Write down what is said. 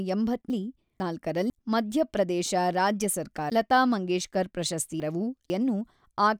ಎಂಬತ್ತ್ನಾಲ್ಕರಲ್ಲಿ, ಮಧ್ಯಪ್ರದೇಶ ರಾಜ್ಯ ಸರ್ಕಾರವು ಲತಾ ಮಂಗೇಶ್ಕರ್‌ ಪ್ರಶಸ್ತಿಯನ್ನು